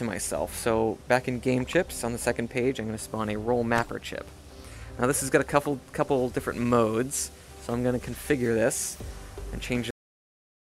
myself. So back in game chips on the second page, I'm going to spawn a role mapper chip. Now this has got a couple couple different modes, so I'm going to configure this and change